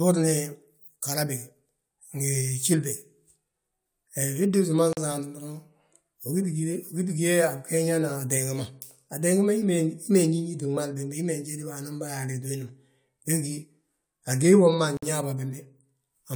bboorin ghara bége, ngi njíli bége. Wii ddiisi wi ma nsaantini doroŋ, wi giti giye a bgeeñana a teeg ma, ateeg ma hi ma nñiñiti gmali bembege, hi ma njédibà ananbà yaa a liiti willi ma we gí. A gii wom ma anñaabà bembe, a